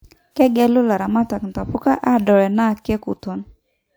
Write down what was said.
Kegelu ilaramatak intapuka adol enaa kekuto